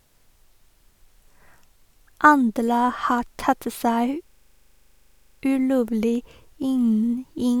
Andre har tatt seg ulovlig inn i